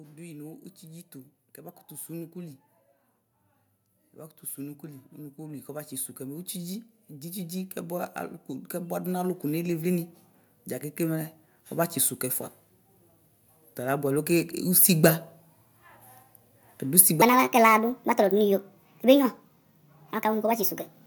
dvinʋ itsudzi tʋ kɛba kʋtʋ sʋwʋ unʋkʋli nʋ ilivli ni dza keke mɛ ɔbatsi sʋkɛ fʋa talabʋɛ lo ʋsigba du ʋsigba naɣla kɛlaxadʋ bʋa tɔlɔdʋ nʋ iyo ebenyua aka ʋnʋ ɔbatsisʋ kɛ.